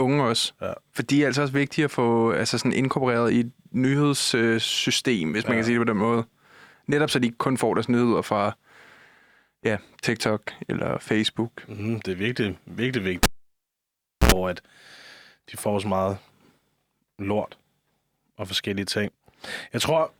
unge også. Ja. For de er altså også vigtige at få altså sådan inkorporeret i et nyhedssystem, hvis ja. man kan sige det på den måde. Netop så de kun får deres nyheder fra ja, TikTok eller Facebook. Mm, det er virkelig, virkelig vigtigt, hvor at de får så meget lort og forskellige ting. Jeg tror,